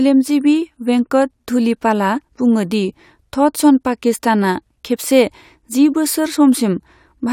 मेलेमजिबि वेंकट धुलिपालाआ बुङोदि 'थट्स अन पाकिस्तान' आ खेबसे जि बोसोर समसिम